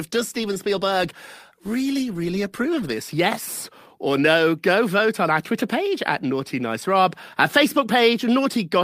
Does Steven Spielberg really, really approve of this? Yes or no? Go vote on our Twitter page at Naughty Nice Rob, our Facebook page, Naughty